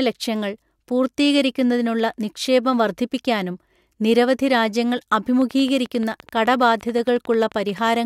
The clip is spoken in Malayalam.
ലക്ഷ്യങ്ങൾ പൂർത്തീകരിക്കുന്നതിനുള്ള നിക്ഷേപം വർധിപ്പിക്കാനും നിരവധി രാജ്യങ്ങൾ അഭിമുഖീകരിക്കുന്ന കടബാധ്യതകൾക്കുള്ള പരിഹാരങ്ങൾ